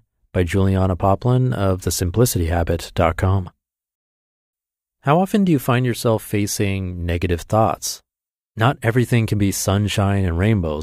by Julianna Poplin of thesimplicityhabit.com. How often do you find yourself facing negative thoughts? Not everything can be sunshine and rainbows